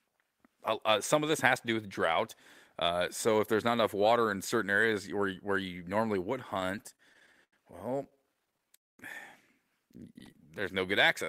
uh, some of this has to do with drought. Uh, so if there's not enough water in certain areas where where you normally would hunt, well, there's no good access